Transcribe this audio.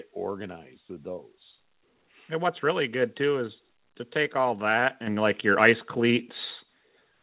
get organized with those. And what's really good too is to take all that and like your ice cleats,